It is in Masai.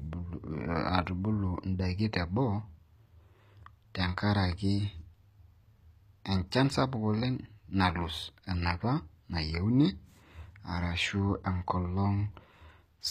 atubuu idaikin teboo, tenakraki enchan sapuk oleng nayienu. tenkaraki enkolong'